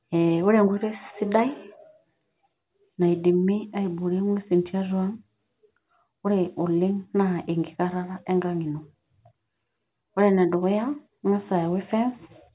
Ee ore enkoitoi sidai naidimi aiboorie enkuesi tiatua aang',ore oleng' naa enkikarata engang'. Ore enedukuya ingas aau fens